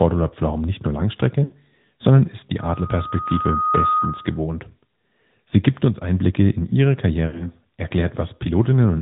Cordula Pflaum nicht nur Langstrecke, sondern ist die Adlerperspektive bestens gewohnt. Sie gibt uns Einblicke in ihre Karriere, erklärt, was Pilotinnen und